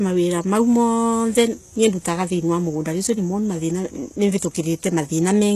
mawira mau ndutaga mugundari niritukerete mathina mengii